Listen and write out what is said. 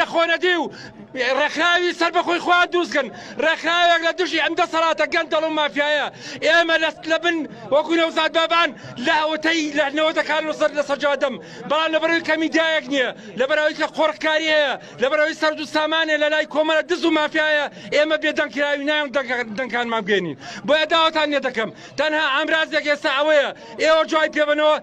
لە لخونه دیو و سر بخوی بەخۆی خۆیان کن ڕێکخراوێک اگر دوشی ئەمدە سەڵاتە گەندەڵ و مافیایە لست لبن لە بن وەکو نەوزاد بابان لە ئەوتەی لەنەوەدەکان و سەر لە سەجادەم بەڵام لەبەرەوەی کەمیدایەک نییە لەبەرەوەی کە قۆڕکاریەیە لەبەرەوەی سەرد و سامانێ لە لای کۆمەلە دز و مافیایە ئێمە بێدەنگکراوی نایم دەنگکانمان بگەێنین بۆ ئەداوەتان نێ تنها تەنها ئامرازێک ئێستا ئەوەیە ئێوە جوای پێبنەوە